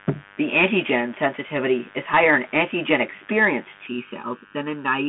The antigen sensitivity is higher in antigen-experienced T cells than in